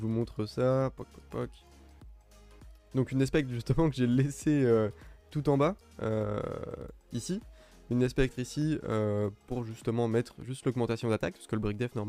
vous montre ça. Donc une aspect justement que j'ai laissé euh, tout en bas, euh, ici. Une aspect ici euh, pour justement mettre juste l'augmentation d'attaque, parce que le brick def